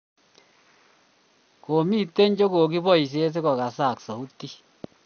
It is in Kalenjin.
Komito che kokibaishe sikokasak sautit